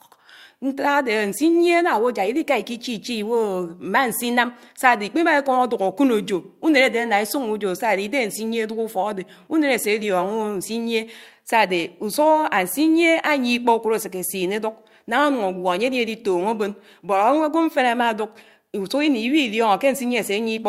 ñták ádéhé ñsiyié ánáwò ják ílíká íkíché íché íwòò má nsínám sádé íkpímá ékóm áduk ákònòjò, unén ádé áná ésòñò ujò sádé ídéhé nsíyíé áduk ufók ádé. unén ésé élíóñó nsíyíé sádé usukóhó ánsíyíe áyíé íkpáukòd áséké ásíné áduk náhá ánuñ ágwó áyé áriári tòñò ábòn, bót ágwomfén ámáduk, usuk íní íwílíóñó ké nsíyíé áséyíé